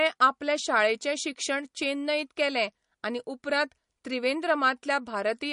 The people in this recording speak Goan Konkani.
आपलें शाळेचें शिक्षण चेन्नईंत केलें आनी उपरांत त्रिवेंद्रमांतल्या भारतीय